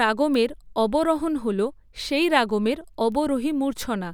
রাগমের অবরোহণ হল, সেই রাগমের অবরোহী মূর্ছনা।